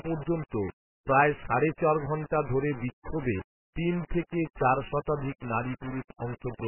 পর্যন্ত প্রায় সাড়ে চার ঘন্টা ধরে বিক্ষোভে তিন থেকে চার শতাধিক নারী পুরুষ অংশগ্রহণ